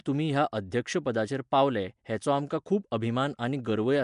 तुमी ह्या अध्यक्षपदाचेर पावले हेचो आमकां खूब अभिमान आनी गर्वय